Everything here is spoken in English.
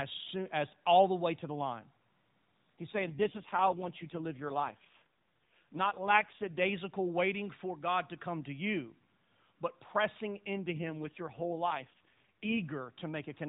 as soon as all the way to the line. He's saying, This is how I want you to live your life. Not lackadaisical waiting for God to come to you, but pressing into Him with your whole life, eager to make a